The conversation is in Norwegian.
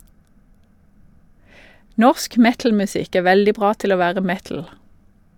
Norsk metalmusikk er veldig bra til å være metal.